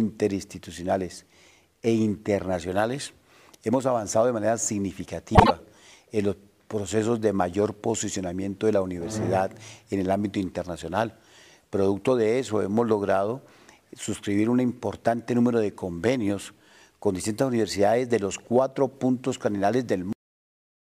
Interinstitucionales e Internacionales, hemos avanzado de manera significativa en los procesos de mayor posicionamiento de la universidad en el ámbito internacional. Producto de eso hemos logrado suscribir un importante número de convenios con distintas universidades de los cuatro puntos cardinales del